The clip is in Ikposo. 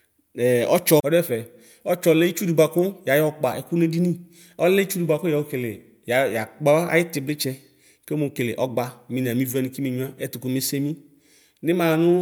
Bɛɛ otsɔ oduefe. Ɔtso lɛ itsudi buaku yayɔ kpa ɛkunedini. Ɔlɛ itsudi buaku yɔɔ kele yaɔ yakpao ayitsiblitse kemokele ogba mi namiviwani kimenyuia ɛtukomesemi. Nimava nu